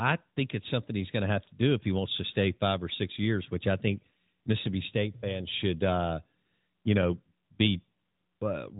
I think it's something he's going to have to do if he wants to stay five or six years, which I think Mississippi State fans should, uh, you know, be uh,